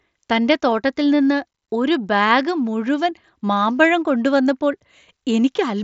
തന്‍റെ തോട്ടത്തിൽ നിന്ന് ഒരു ബാഗ് മുഴുവൻ മാമ്പഴം കൊണ്ടുവന്നപ്പോൾ എനിക്ക്